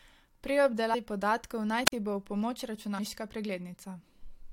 Pri obdelavi podatkov naj ti bo v pomoč računalniška preglednica.